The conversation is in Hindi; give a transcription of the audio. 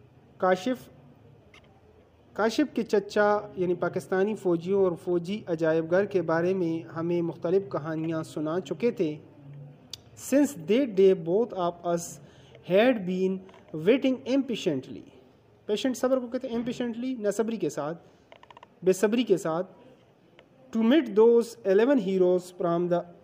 काशिफ काशिफ के चचा यानी पाकिस्तानी फ़ौजियों और फ़ौजी अजायब घर के बारे में हमें मुख्तलिफ़ कहानियाँ सुना चुके थे since the day both of us had been waiting impatient सबर को कहते हैं एम पेशेंटली नसबरी के साथ बेसब्री के साथ to meet those 11 heroes from the